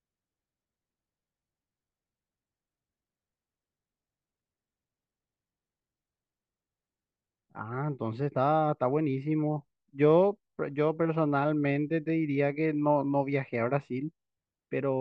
Ah, entonces está, está buenísimo. Yo, per- yo personalmente te diría que no, no viajé a Brasil, pero